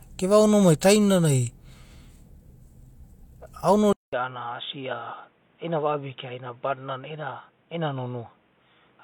gava onimai time nanai aonoria a’anana asia, i’inana va abikainia badinana i’inaina nonoa.